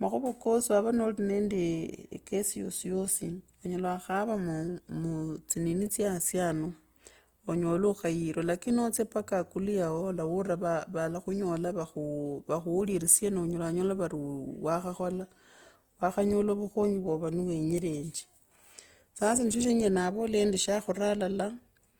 makhuvekasi wava nendee ekesi yosiyosianyela wa khawa muutsinim tsya hasi anounyole akheioowe. lakini notsye paka akulu yao olawura vaa valakhunyola vakhuuririsye no nyola wanyo vari wakhakhola wakhanyola vukhonyi uwo wovaniwonirenje sasa nishoshenyela navola ondi shaa khuraa halala